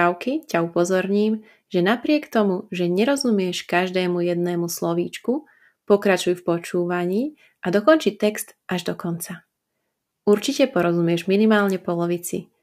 nahrávky ťa upozorním, že napriek tomu, že nerozumieš každému jednému slovíčku, pokračuj v počúvaní a dokonči text až do konca. Určite porozumieš minimálne polovici